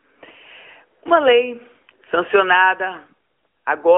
Uma lei sancionada agora